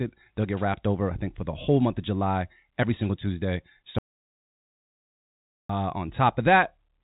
they'll get wrapped over, I think, for the whole month of July, every single Tuesday, starting Uh, on top of that,